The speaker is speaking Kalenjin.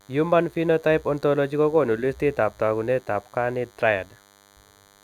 Human phenotype ontology kokoonu listiitab taakunetaab carney triad